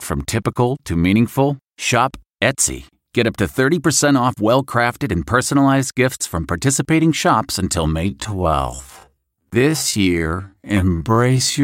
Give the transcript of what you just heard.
from typical to meaningful? Shop Etsy. Get up to 30% off well crafted and personalized gifts from participating shops until May 12th. This year, embrace